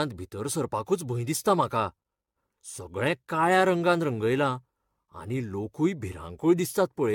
भितर सरपाकूच भंय दिसता म्हाका. सगळें काळ्या रंगान रंगयलां, आनी लोकूय भिरांकूळ दिसतात